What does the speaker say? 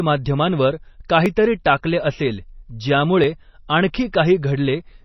समाजमाध्यमांवर काहीतरी टाकले असेल ज्यामुळे आणखी काही घडले